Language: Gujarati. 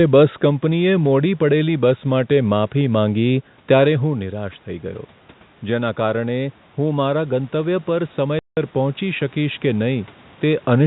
બસ કંપનીએ મોડી પડેલી બસ માટે માફી માંગી ત્યારે હું નિરાશ થઈ ગયો, જેના કારણે હું મારા ગંતવ્ય પર સમયસર પહોંચી શકીશ કે નહીં તે